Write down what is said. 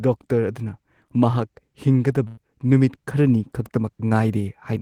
doctor ꯑꯗꯨꯅ ꯃꯍꯥꯛ ꯍꯤꯡꯒꯗꯕ ꯅꯨꯃꯤꯠ ꯈꯔꯅꯤ ꯈꯛꯇꯃꯛ ꯉꯥꯏꯔꯦ ꯍꯥꯏꯅ